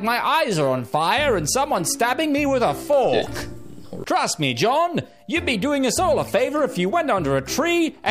my eyes are on fire and someone's stabbing me with a fork. Trust me, John, you'd be doing us all a favor if you went under a tree